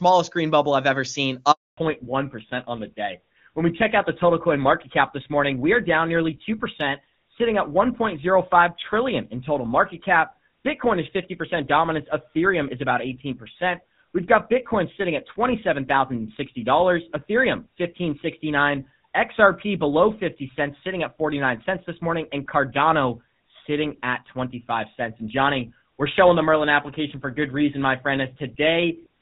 smallest green bubble I've ever seen, up 0.1% on the day. When we check out the total coin market cap this morning, we are down nearly 2% sitting at 1.05 trillion in total market cap. Bitcoin is 50% dominance. Ethereum is about 18%. We've got Bitcoin sitting at $27,060, Ethereum 1569, XRP below 50 cents sitting at 49 cents this morning and Cardano sitting at 25 cents. And Johnny, we're showing the Merlin application for good reason, my friend, as today